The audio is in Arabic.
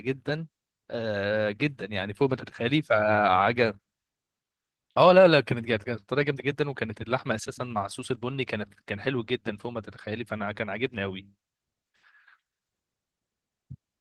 جدا آه جدا يعني فوق ما تتخيلي فعجب اه لا لا كانت جامده كانت الطريقه جامده جدا وكانت اللحمه اساسا مع الصوص البني كانت كان حلو جدا فوق ما تتخيلي فانا كان عاجبني قوي